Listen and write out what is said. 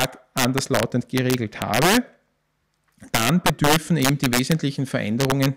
anderslautend geregelt habe, dann bedürfen eben die wesentlichen Veränderungen